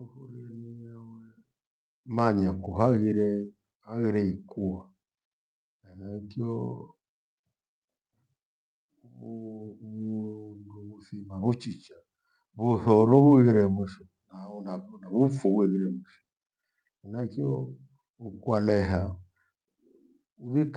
niufurie minyaule, manya kuhagire haghire ikuwa. Henaicho muundu muthima wochicha mbutho hulughughire mosho naona kunauthu uwighire mcha. Henachio ukwaleha uwike